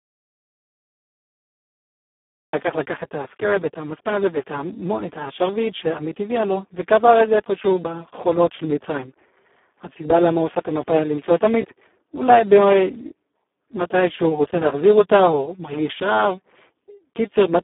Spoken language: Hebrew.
כך לקח את הסקרב, את המצפן הזה ואת המו, השרביט שהמיט הביאה לו, וקבר את זה איפשהו בחולות של מצרים. הסיבה למה הוא עושה את המפה למצוא את המיט, אולי ב... מתי שהוא רוצה להחזיר אותה, או מרגיש רעב. קיצר, מתי